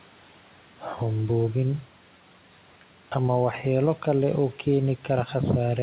xumboobid, ama waxyeello kale oo keeni kara khasaare